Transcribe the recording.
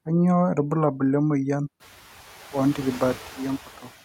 kanyio irbulabul le moyian oo nirbati enkutuk